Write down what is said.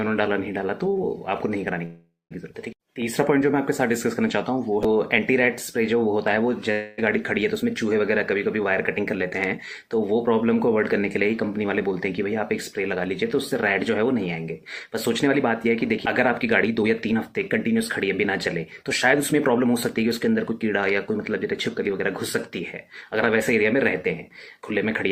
उन्होंने डाला नहीं डाला तो आपको नहीं कराने की ज़रूरत है ठीक तीसरा पॉइंट जो मैं आपके साथ डिस्कस करना चाहता हूँ वो एंटी रैट स्प्रे जो होता है वो जैसे गाड़ी खड़ी है तो उसमें चूहे वगैरह कभी कभी वायर कटिंग कर लेते हैं तो वो प्रॉब्लम को अवॉइड करने के लिए ही कंपनी वाले बोलते हैं कि भाई आप एक स्प्रे लगा लीजिए तो उससे रैट जो है वो नहीं आएंगे बस सोचने वाली बात यह है कि देखिए अगर आपकी गाड़ी दो या तीन हफ्ते कंटिन्यूस खड़ी है बिना चले तो शायद उसमें प्रॉब्लम हो सकती है कि उसके अंदर कोई कीड़ा या कोई मतलब जैसे छिपकली वगैरह घुस सकती है अगर आप ऐसे एरिया में रहते हैं खुले में खड़ी